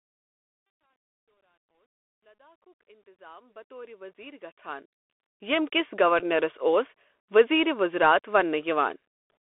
ڈوگرہ راجس دوران اوس لداخُک انتظام بطور وزیر گژھان، ییٚمۍ کِس گورنرَس اوس وزیرِ وزارات وننہٕ یِوان۔